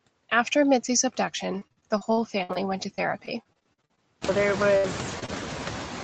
After Midsi's abduction, the whole family went to therapy. There was